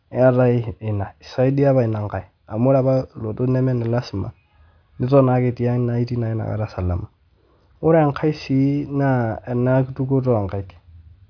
etae ina, eisaidia apa ina nkae ore apa lotot nemee ne lasima, niton ake te ang' naa itii naa inakata salama, ore enkae si naa ana nkitukoto oo nkaik,